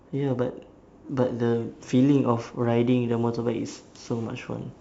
ya but but the feeling of riding the motorbike is so much fun